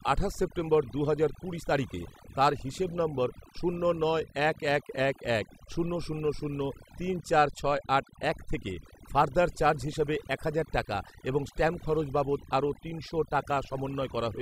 আঠাশ সেপ্টেম্বর’ দুহাজার কুড়ি তারিখে তাঁর হিসাব নম্বর শূন্য নয় এক এক এক এক শূন্য শূন্য শূন্য তিন চার ছয় আট এক এক তিন থেকে ফারদার চার্জ হিসেবে এক হাজার টাকা এবং ষ্ট্যাম্প খরচ বাবদ আরও তিনশো টাকা সমন্বয় করা